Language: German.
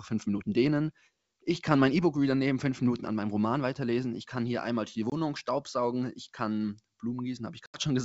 fünf Minuten dehnen. Ich kann mein E-Book-Reader nehmen, fünf Minuten an meinem Roman weiterlesen. Ich kann hier einmal die Wohnung staubsaugen. Ich kann Blumen gießen, habe ich gerade schon